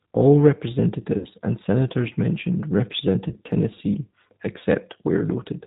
All representatives and senators mentioned represented Tennessee except where noted.